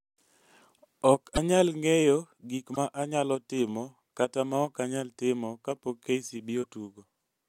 "Ok anyal ng'eyo gik ma anyalo timo kata maok anyal timo ka pok KCB otugo.